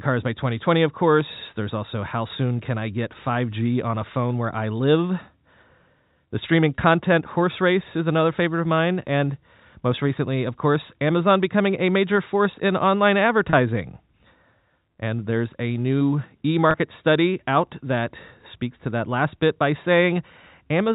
cars by 2020, of course. There's also How soon can I get 5G on a phone where I live? The streaming content Horse Race is another favorite of mine, and most recently, of course, Amazon becoming a major force in online advertising. And there's a new e market study out that speaks to that last bit by saying